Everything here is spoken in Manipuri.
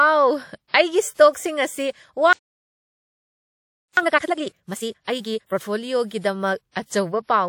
ꯋꯥꯎ, ꯑꯩꯒꯤ ꯁ꯭ꯇꯣꯛꯁꯤꯡ ꯑꯁꯤ ꯋꯥꯡꯅ ꯀꯥꯈꯠꯂꯛꯂꯤ! ꯃꯁꯤ ꯑꯩꯒꯤ ꯄꯣꯔꯠꯐꯣꯂꯤꯑꯣꯒꯤꯗꯃꯛ ꯑꯆꯧꯕ ꯄꯥꯎꯅꯤ꯫